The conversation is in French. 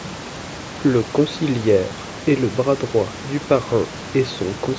Le Consiglière est le bras droit du Parrain et son